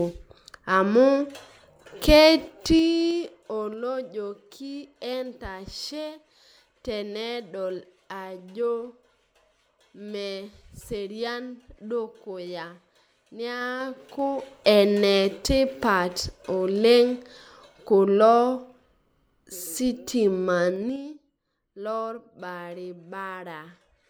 amu, ketii olojoki entashe tenedol ajo meserian dukuya. Niaku, enetipat oleng kulo sitimani lorbaribara.